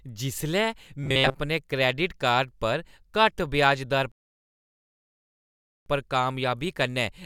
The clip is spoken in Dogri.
जिसलै में अपने क्रैडिट कार्ड पर घट्ट ब्याज दर पर कामयाबी कन्नै